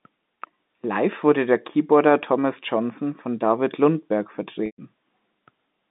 Live wurde der Keyboarder Thomas Johnsson von David Lundberg vertreten.